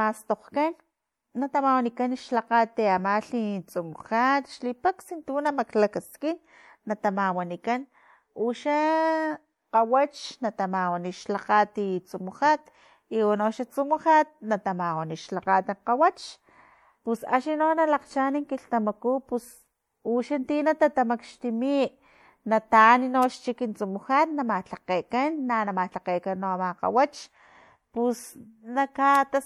mastokgkan, na tamawanikan xlhakgat amalhi tsumujat xlipaksatu namaklakaskin na tamawanikan uxa kgawach natamawani xlhakgati tsumujat unoxa tsumujat matamawani xlhakati kgawach pus axni no nalakgchaan kilhtamaku pus uxan ti natamakxtimi i nataan noxa xchiki tsumujat na malhakgekan na- namalhakgekan ama kgawach, nakatasanikan